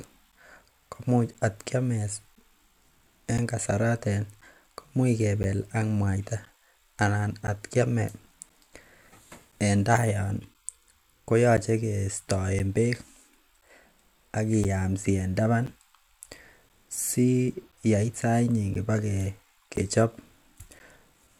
ih komuch atkiome en kasaratet kemuch kebel ak mwaita ana kot kiome en tai yon ih koyoche kistoen beek akiyamsi en taban ih si yeit sait nyin bakechop